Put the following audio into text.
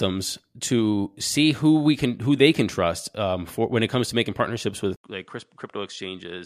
systems to see who we can who they can trust um, for when it comes to making partnerships with like crypto exchanges